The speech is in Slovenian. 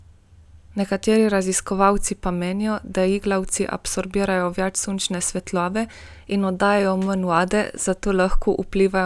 Nekateri raziskovalci pa menijo, da iglavci absorbirajo več sončne svetlobe in oddajajo manj vode, zato lahko vplivajo